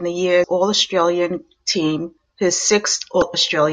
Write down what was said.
the year's All-Australian Team, his sixth All-Australian